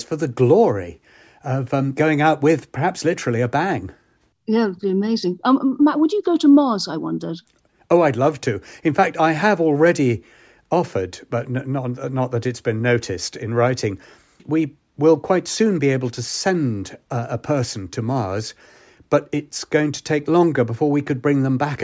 for the glory of um, going out with perhaps literally a bang. Yeah, it would be amazing. Um, Matt, would you go to Mars, I wondered? Oh, I'd love to. In fact, I have already offered, but not, not that it's been noticed in writing. We we'll quite soon be able to send a, a person to Mars, but it's going to take longer before we could bring them back